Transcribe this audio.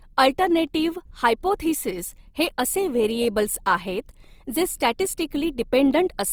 alternative hypothesis हे असे variables आहेत जे स्टॅटिस्टिकली डीपेन्डन्ट